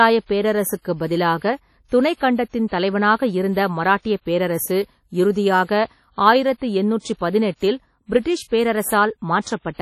முகலாயப் பேரரசுக்குப் பதிலாக துணைக் கண்டத்தின் தலைவனாக இருந்த மராட்டியப் பேரரசு இறுதியாக ஆயிரத்து எண்ணூற்றி பதினெட்டில் பிரிட்டிஷ் பேரரசால் மாற்றப்பட்டது.